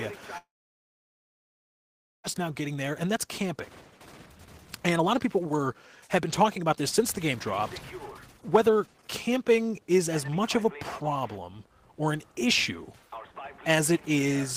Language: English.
just now getting there, and that's camping. And a lot of people were have been talking about this since the game dropped, whether camping is as much of a problem or an issue as it is